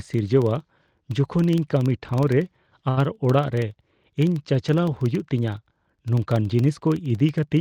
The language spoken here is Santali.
ᱥᱤᱨᱡᱟᱹᱣᱟ ᱡᱚᱠᱷᱚᱱ ᱤᱧ ᱠᱟᱹᱢᱤ ᱴᱷᱟᱶᱨᱮ ᱟᱨ ᱚᱲᱟᱜ ᱨᱮ ᱤᱧ ᱪᱟᱪᱟᱞᱟᱣ ᱦᱩᱭᱩᱜ ᱛᱤᱧᱟᱹ ᱱᱚᱝᱠᱟᱱ ᱡᱤᱱᱤᱥ ᱠᱚ ᱤᱫᱤ ᱠᱟᱹᱛᱤᱧ